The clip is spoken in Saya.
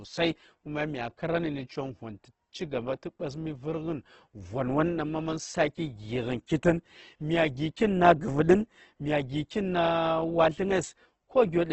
sosai kuma mya kara ni congvon tə cigaba tə vərngənwom von gon tə cigaba tə vərngənwom von gon dang ma man sake gingən kitən, mya gi kin na: gərtə tə na wattles, ko gyo daŋ